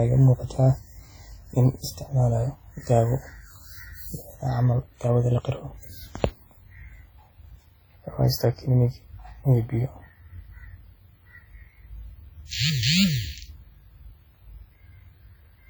igamugata nin isticmalayo dawo camal dawo lahelikaro, wuxu haysta kanin iyo biyo.